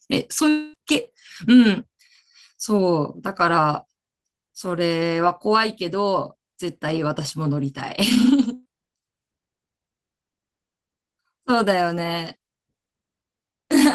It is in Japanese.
え、そうけ、うん。そう、だから、それは怖いけど、絶対私も乗りたい。そうだよね。